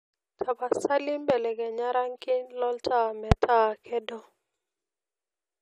tapasali belekenya rangin lo ntaa meeta kedo